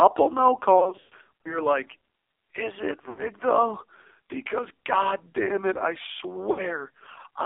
Couple no calls where you're like, is it rigged though? because god damn it i swear